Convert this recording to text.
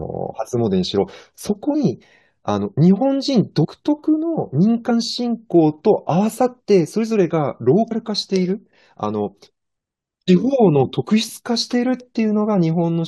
の、初詣にしろ、そこに、あの、日本人独特の民間信仰と合わさって、それぞれがロール化している、あの、地方の特質化しているっていうのが日本の